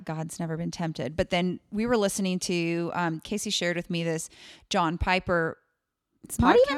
God's never been tempted. But then we were listening to um, Casey shared with me this John Piper it's not even